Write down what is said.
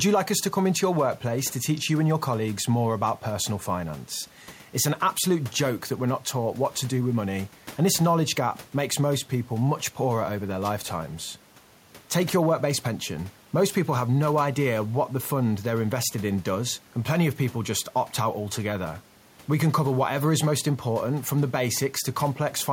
you like us to come into your workplace to teach you and your colleagues more about personal finance? It's an absolute joke that we're not taught what to do with money, and this knowledge gap makes most people much poorer over their lifetimes. Take your work based pension. Most people have no idea what the fund they're invested in does, and plenty of people just opt out altogether. We can cover whatever is most important, from the basics to complex